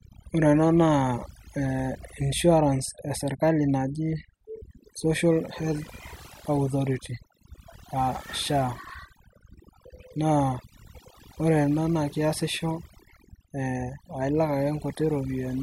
ore ena naa insuirance e sirkali naji social health authority aa SHA naa ore ena naa keesisho ailak ake inkuti ropiyiani